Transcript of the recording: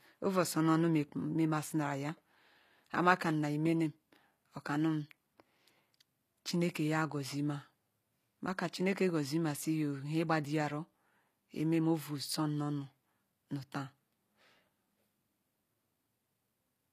oʊu oso-nonu memasiria hamakamia Imenem okomum chineke yah Gozie mah kania Gozi mah si yoh ime ovu som noh nu nu-tah